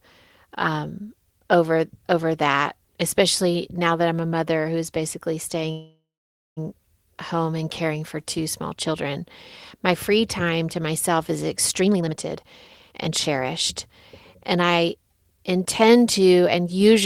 um, over over that, especially now that I'm a mother who's basically staying home and caring for two small children. My free time to myself is extremely limited and cherished. And I intend to and usually